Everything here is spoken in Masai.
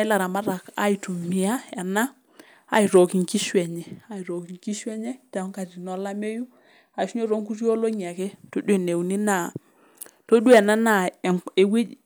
ilaramatak aitumiya en aitook inkishu enye toonkatitin olameyu ashuu toonkulie olong'i ake todua eneuni naa ewueji